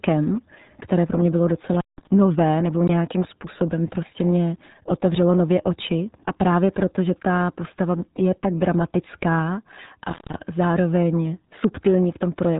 Kekem, které pro mě bylo docela nové, nebo nějakým způsobem prostě mě otevřelo nově oči. A právě proto, že ta postava je tak dramatická zároveň subtilní v tom projevu,